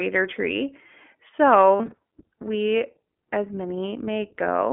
tree. So we as many may go,